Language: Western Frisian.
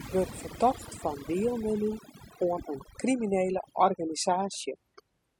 wurde fertocht fan dielnimming oan in kriminele organisaasje.